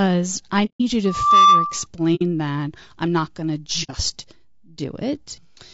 I need you to further explain that. I'm not going to just do it.